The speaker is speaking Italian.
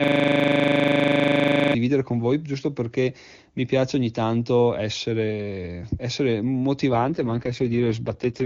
condividere con voi giusto perché mi piace ogni tanto essere, essere motivante ma anche essere dire sbattetevene